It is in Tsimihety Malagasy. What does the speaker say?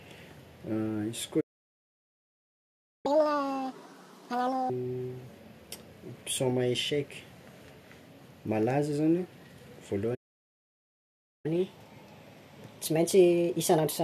Izy koa hiomagna hagnano mpisaoma eseky malaza zany, voalohany, tsy maintsy isan'andro